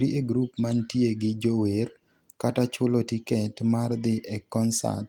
e grup mantie gi jower kata chulo tiket mar dhi e konsat